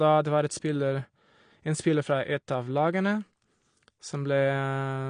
da det var et spiller en spiller fra ett av lagene som ble